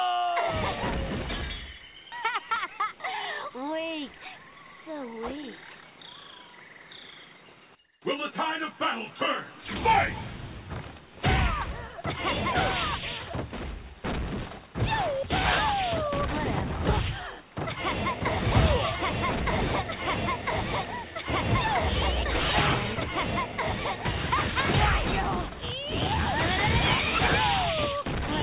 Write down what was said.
weak. So weak. Will the tide of battle turn? Fight!